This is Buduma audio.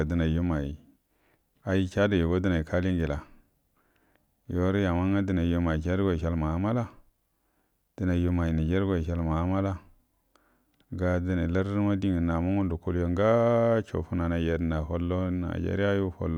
dunaju mai ayi chad yugu dunan kaligila yoru yamanga dunaju mai chad go ishal ma'amda dunaju anai nigen go ishal maamala ga dunai lartuma dingu namu ngundu kulu ima ngasho fu nanai yedəna follo nigeria yu follo